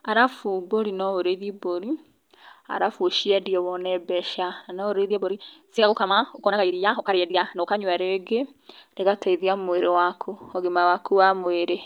,arafu mbũri noũrĩthiĩ mbũri arafu ũciendie wone mbeca ,noũrĩithie mbũrĩ ciagũkama ,ũkonaga irĩa ũkarĩendia na ũkanyua, rĩngĩ rĩkateithia mwĩrĩ waku na ũgima waku wa mwĩrĩ.